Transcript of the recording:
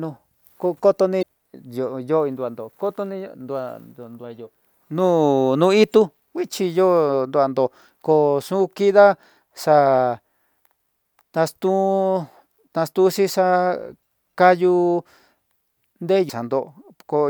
kokoto ni yo yo induado koto ni ya'á ndua nduando, no no itú nguichi yo'o nduando koo xu kidá xa xaxtu xixa'a kayú ndeyu xandó koyo